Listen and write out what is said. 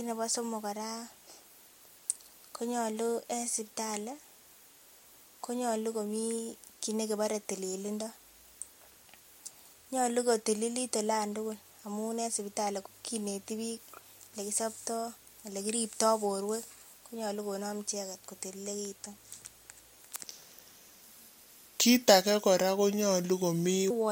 nebo somok kora konyolu en sipitali konyolu komii kit nekibore tililindo nyolu kotililit olan tugul amun en sipitali kineti biik elekisoptoo, elekiriptoo borwek konyolu konom icheket kotililekitun. Kit age kora konyolu komii